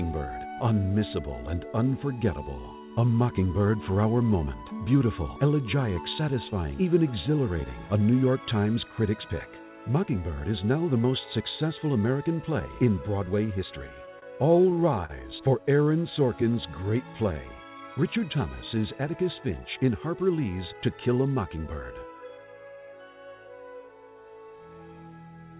Mockingbird. Unmissable and unforgettable. A mockingbird for our moment. Beautiful, elegiac, satisfying, even exhilarating. A New York Times critic's pick. Mockingbird is now the most successful American play in Broadway history. All rise for Aaron Sorkin's great play. Richard Thomas is Atticus Finch in Harper Lee's To Kill a Mockingbird.